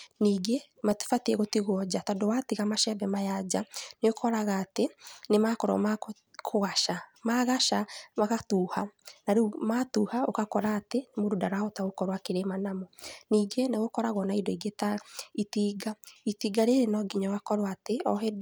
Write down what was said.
ningĩ, matibatiĩ gũtigwo nja tondũ watiga macembe maya nja nĩũkoraga atĩ nĩmakorwo ma kũgaca, magaca magatuha na rĩu matuha ũgakora atĩ mũndũ ndarahota gũkorwo akĩrĩma namo, ningĩ nĩgũkoragwo na indo ĩngĩ ta itinga, itinga rĩrĩ no nginya ũgakorwo atĩ o hĩndĩ